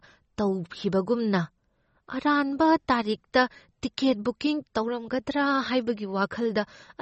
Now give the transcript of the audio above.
ꯇꯧꯈꯤꯕꯒꯨꯝꯅ ꯑꯔꯥꯟꯕ ꯇꯥꯔꯤꯛꯇ ticket booking ꯇꯧꯔꯝꯒꯗ꯭ꯔꯥ ꯍꯥꯢꯕꯒꯤ ꯋꯥꯈꯜꯗ